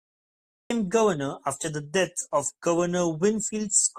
became governor after the death of Governor Winfield Scott